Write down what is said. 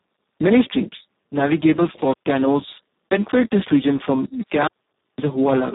Many streams, navigable for canoes, penetrate this region from the Huallaga.